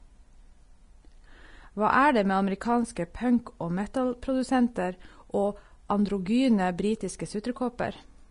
Hva er det med amerikanske punk- og metalprodusenter og androgyne britiske sutrekopper?